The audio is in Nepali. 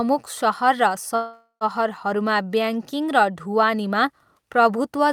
प्रमुख सहर र सहरहरूमा ब्याङ्किङ र ढुवानीमा प्रभुत्व